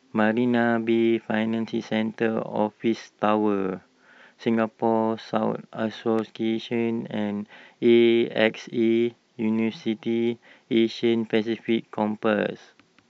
Marina Bay Financial Centre Office Tower Singapore Scout Association and A X A University Asia Pacific Campus